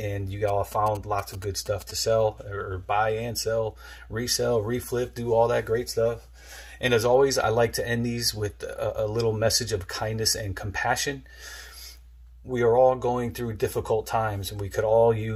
and you all found lots of good stuff to sell or buy and sell, resell, reflip, do all that great stuff. And as always, I like to end these with a, a little message of kindness and compassion we are all going through difficult times and we could all use